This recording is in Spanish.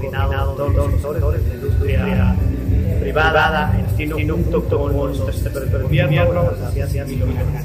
coordinado de todos los sectores de la industria privada en el destino junto con los tres sectores de gobierno, la sociedad civil